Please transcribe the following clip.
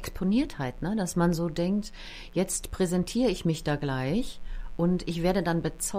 Exponiertheit, ne? dass man so denkt, jetzt präsentiere ich mich da gleich und ich werde dann bezeugt